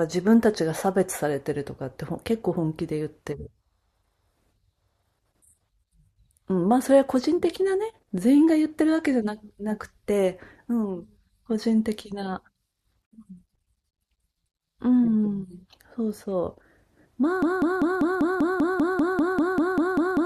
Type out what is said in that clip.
自分たちが差別されてるとかってほん結構本気で言ってる。うん、まあそれは個人的なね、全員が言ってるわけじゃな、なくて、うん、個人的な。うん、そうそう。ま